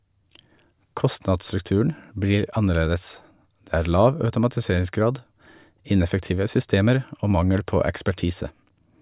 - Kostnadsstrukturen blir annerledes, det er lav automatiseringsgrad, ineffektive systemer og mangel på ekspertise.